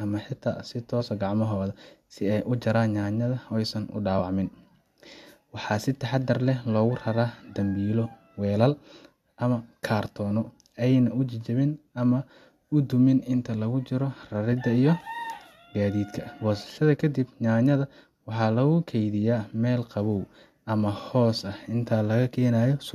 ama xitaa si toos ah gacmahooda, si ay u jaraan yaanyada oo aysan u dhaawicin. Waxaa si taxaddar leh loogu raraa dambiilo, weelal ama kartoono si aanay u jajabin ama u dumin inta lagu jiro raridda iyo gaadiidka. Goosashada ka dib, yaanyada waxaa lagu kaydiyaa meel qabow ama hoos ah inta laga keenayo